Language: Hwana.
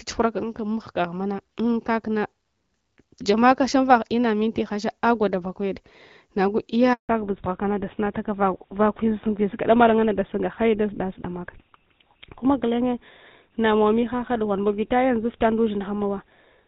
chachughraka mahga ahuma na um kakma jamaka shamfagh ina minti hasha agwada pakwede nagu yaah kak busbughe kans dasunataka vakuizun kuizka damal nganna dasunga hai dazunda zudamaka kuma gulenye namawa mihaha dughwanbu vita yanza vita nda ushingha mowa